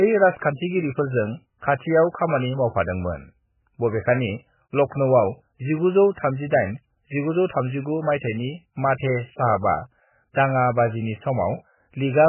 राजखान्थिगिरिफोरजों खाथियाव खामानि मावफादोंमोन, बबेखानि लखनौआव 1938-1939 मायथाइनि माधे साहबा दाङा-बाजिनि समाव लीगआ